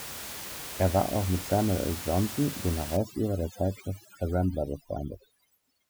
Er war auch mit Samuel Johnson, dem Herausgeber der Zeitschrift "The Rambler", befreundet.